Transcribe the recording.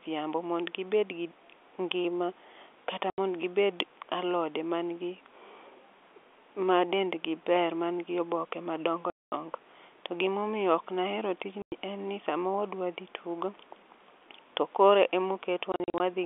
godhiambo mondo gibed gi ngima. Kata mondo gibed alode man gi ma dendgi ber man gi oboke madongo dongo. To gimomiyo ok nahero tijni en ni sama wadwa dhi tugo to koro emoketwa ni wadhi